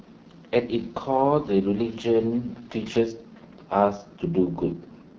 at its core the religion teaches us to do good